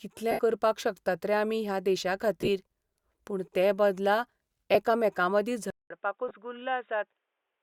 कितलें करपाक शकतात रे आमी ह्या देशाखातीर. पूण तेबदला एकामेकांमदीं झगडपाकूच गुल्ल आसात